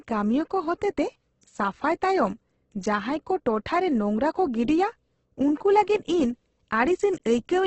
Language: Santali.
ᱠᱟᱹᱢᱤᱭᱟᱹ ᱠᱚ ᱦᱚᱛᱮᱛᱮ ᱥᱟᱯᱷᱟᱭ ᱛᱟᱭᱚᱢ ᱡᱟᱦᱟᱭ ᱠᱚ ᱴᱚᱴᱷᱟᱨᱮ ᱱᱚᱸᱜᱨᱟ ᱠᱚ ᱜᱤᱰᱤᱭᱟ ᱩᱝᱠᱩ ᱞᱟᱹᱜᱤᱫ ᱤᱧ ᱟᱹᱲᱤᱥᱤᱧ ᱟᱹᱭᱠᱟᱹᱣᱤᱧ